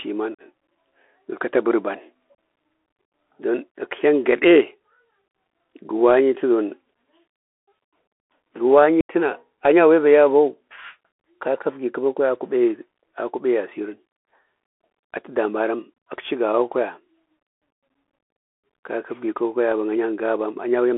kəchiman, geka to bərbani, don əktlan gade gə wa'yetu dawon, gə wanyutuna anyauba yabau kaka əgui kəma kwaya a kuɓegi asirən. Atu damaran, akchi gawa kwaya kaka əgui kəma kwaya angau gaba gə